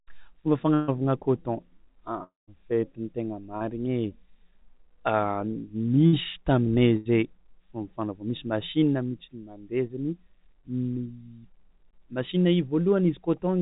Fomba fagnanaovana coton, efa hitan'ny tegna marina e, nisy taminay zay, fan- fanao- nisy masinina mintsy mande zany masinina io voalohany izy koa ataony